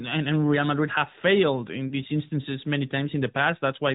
and, and, Real Madrid have failed in these instances many times in the past. That's why